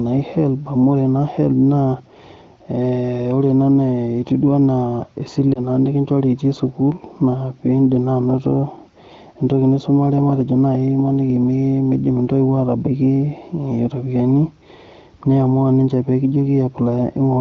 naji HELB amu ore naa ena etiu duo ena esile nikinchori itii sukul pee eitumia naa entoki nisumare maniki meidim ntoiwuo atalak ropiyiani ,neamua naa ninche nikijoki